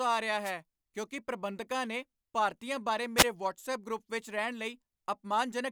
ਆ ਰਿਹਾ ਹੈ ਕਿਉਂਕਿ ਪ੍ਰਬੰਧਕਾਂ ਨੇ ਭਾਰਤੀਆਂ ਬਾਰੇ ਮੇਰੇ ਵਟਸਐਪ ਗਰੁੱਪ ਵਿੱਚ ਰਹਿਣ ਲਈ ਅਪਮਾਨਜਨਕ